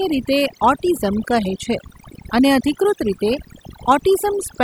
રીતે ઓટીઝમ કહે છે અને અધિકૃત રીતે ઓટીઝમ